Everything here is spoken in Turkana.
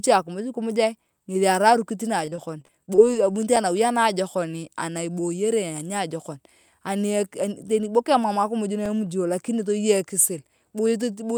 niche akimuj kimujae ngesi arai arukit naajokon abunit ayong anawi anaajokon ana iboyere aniajokon teni bo kemam akimuj na imujio lakini toyei ekisil